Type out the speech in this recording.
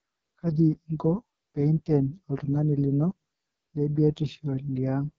kaji ingo peinten oltogani lino lebiotisho liang?